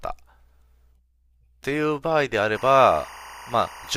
っていう場合であれば、まあ、徐